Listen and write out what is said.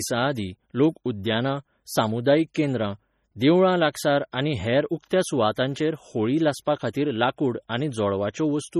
दिसांआदीं, लोक उद्यानां, सामुदायिक केंद्रां, देवळां लागसार आनी हेर उक्त्या सुवातांचेर होळी लासपाखातीर लाकूड आनी जोळवाच्यो वस्तू